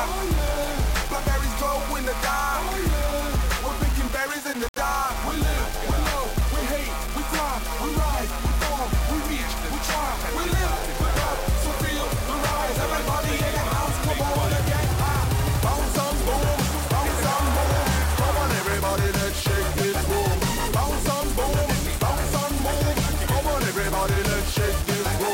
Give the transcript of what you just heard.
oh, yeah.